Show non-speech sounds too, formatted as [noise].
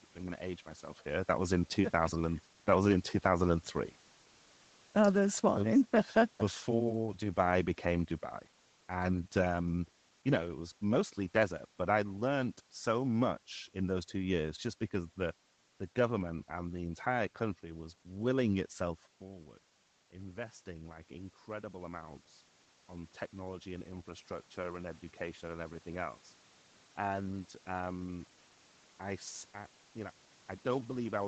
I'm going to age myself here. That was in 2000. And, that was in 2003. Oh, that's fine. [laughs] before Dubai became Dubai. And, um, you know, it was mostly desert, but I learned so much in those two years just because the, the government and the entire country was willing itself forward, investing like incredible amounts on technology and infrastructure and education and everything else. And um, I, I, you know, I don't believe I